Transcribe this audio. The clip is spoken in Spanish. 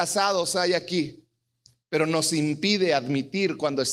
casados hay aquí? Pero nos impide admitir cuando